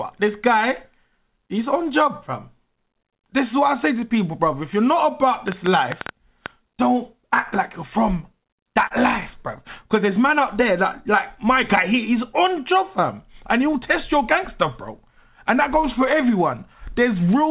But this guy, he's on job, fam. This is what I say to people, brother. If you're not about this life, don't act like you're from that life, bro. Because there's man out there that, like my guy, he, he's on job, fam. And he'll test your gangster, bro. And that goes for everyone. There's real